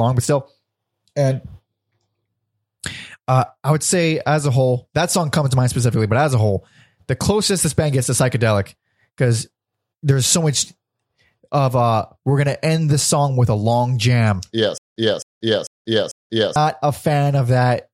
long, but still. And uh, I would say, as a whole, that song comes to mind specifically. But as a whole, the closest this band gets to psychedelic because there's so much of uh we're gonna end the song with a long jam yes not a fan of that